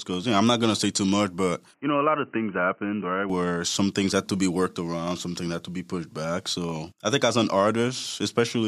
because you know, I'm not gonna say too much, but you know, a lot of things happened, right? Where some things had to be worked around, some things had to be pushed back. So I think as an artist, especially,